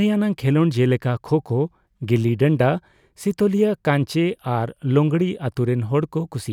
ᱢᱟᱨᱮᱭᱟᱱᱟᱜ ᱠᱷᱮᱞᱳᱰ ᱡᱮᱞᱮᱠᱟ ᱠᱷᱳ ᱠᱷᱳ, ᱜᱤᱞᱞᱤ ᱰᱟᱱᱰᱟ, ᱥᱤᱛᱳᱞᱤᱭᱟᱹ ᱠᱟᱧᱪᱮ ᱟᱨ ᱞᱚᱝᱲᱤ ᱟᱛᱳ ᱨᱮᱱ ᱦᱚᱲ ᱠᱚ